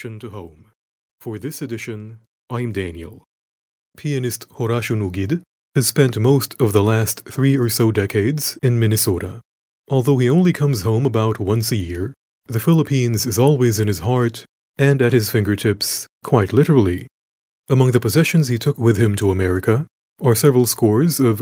to home. For this edition, I'm Daniel. Pianist Horacio Nuguid has spent most of the last three or so decades in Minnesota. Although he only comes home about once a year, the Philippines is always in his heart and at his fingertips, quite literally. Among the possessions he took with him to America are several scores of